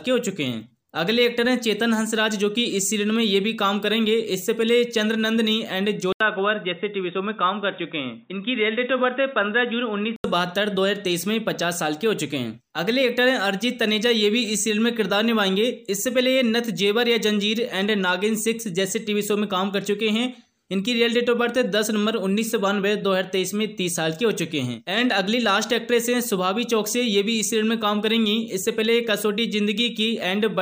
के हो चुके हैं अगले एक्टर हैं चेतन हंसराज जो कि इस सीरियल में ये भी काम करेंगे इससे पहले चंद्र नंदनी एंड जोधा अकबर जैसे टीवी शो में काम कर चुके हैं इनकी रियल डेट ऑफ बर्थ है पंद्रह जून उन्नीस सौ बहत्तर दो हजार तेईस में पचास साल के हो चुके हैं अगले एक्टर हैं अरिजीत तनेजा ये भी इस सीरियल में किरदार निभाएंगे इससे पहले ये नथ जेवर या जंजीर एंड नागिन सिक्स जैसे टीवी शो में काम कर चुके हैं इनकी रियल डेट ऑफ बर्थ दस नंबर उन्नीस सौ बानवे दो हजार तेईस में तीस साल के हो चुके हैं एंड अगली लास्ट एक्ट्रेस है सुभावी चौक से ये भी इस सीरियल में काम करेंगी इससे पहले कसौटी जिंदगी की एंड